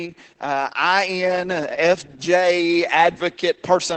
uh, INFJ advocate